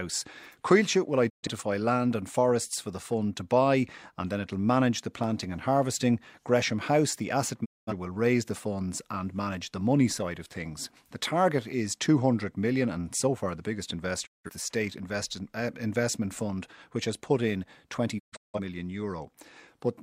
House. Coillte will identify land and forests for the fund to buy, and then it'll manage the planting and harvesting. Gresham House, the asset will raise the funds and manage the money side of things. The target is 200 million, and so far the biggest investor the State Invest- uh, Investment Fund, which has put in 25 million euro. But